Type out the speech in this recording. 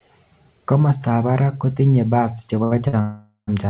komostab barak kotinyei buds chebo chamchamet